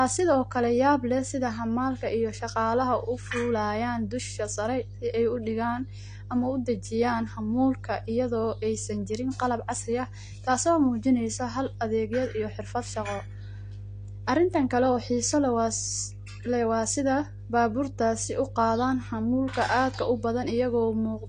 sido kale sida xamaalka iyo shaqaalaha ufuulayan dusha sare si ay udhigan ama uda jiyan xamuulaka iyadoo aysan jirin qalab casri ah kaaso muujineysa hal adeegyo iyo xirfad shaqo arintan kale xiisa leh waa sida baabuurtas uqaadan xamuulka aadka ubadan iyagoo muuqda